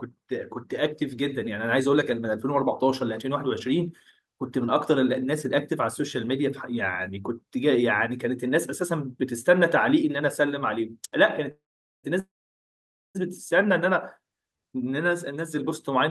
كنت كنت اكتف جدا يعني انا عايز اقول لك أنا من 2014 ل 2021 كنت من اكتر ال- الناس الاكتف على السوشيال ميديا في ح- يعني كنت جا يعني كانت الناس اساسا بتستنى تعليق ان انا اسلم عليهم لا كانت الناس بتستنى ان انا ان انا أس- انزل بوست معين